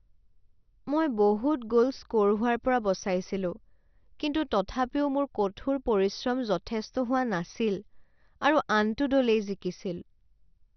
মই বহুত goal score হোৱাৰ পৰা বচাইছিলোঁ কিন্তু তথাপিও মোৰ কঠোৰ পৰিশ্ৰম যথেষ্ট হোৱা নাছিল আৰু আনটো দলেই জিকিছিল।